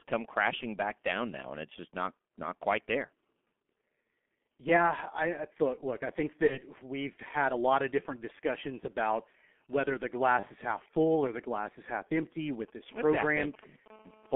come crashing back down now, and it's just not not quite there. Yeah, I look, look, I think that we've had a lot of different discussions about whether the glass is half full or the glass is half empty with this it's program. It's